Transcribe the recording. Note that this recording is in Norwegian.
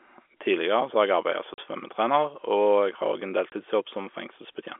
Tidligere så har jeg arbeida som svømmetrener, og jeg har òg en deltidsjobb som fengselsbetjent.